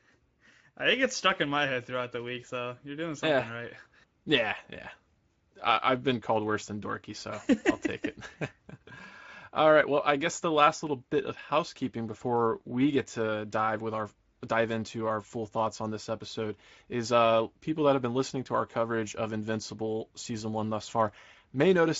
think it's stuck in my head throughout the week, so you're doing something yeah. right. Yeah, yeah. I- have been called worse than dorky, so I'll take it. All right. Well, I guess the last little bit of housekeeping before we get to dive with our dive into our full thoughts on this episode is uh, people that have been listening to our coverage of Invincible season one thus far may notice